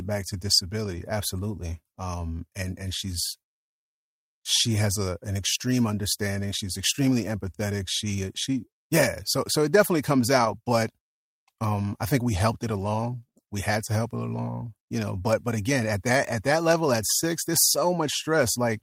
back to disability, absolutely. Um, and and she's she has a an extreme understanding. She's extremely empathetic. She she yeah. So so it definitely comes out, but um, I think we helped it along. We had to help it along, you know. But but again, at that at that level at six, there's so much stress. Like,